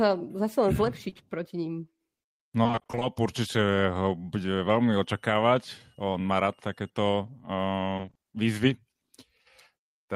sa zase len zlepšiť proti ním. No a Klopp určite ho bude veľmi očakávať. On má rád takéto uh, výzvy.